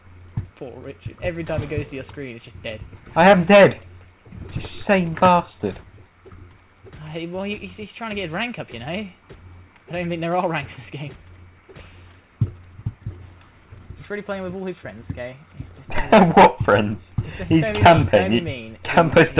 Poor Richard. Every time he goes to your screen, it's just dead. I am dead! Just same bastard. Hey, well, he, he's, he's trying to get his rank up, you know? I don't think there are ranks in this game. He's really playing with all his friends, okay? what friends? He's, he's camping. Mean. Campers